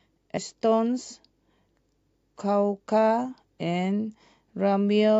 Astons Koka and Rimmel